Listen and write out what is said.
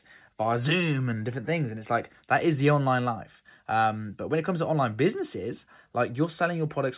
via Zoom and different things. And it's like that is the online life. Um, but when it comes to online businesses, like you're selling your products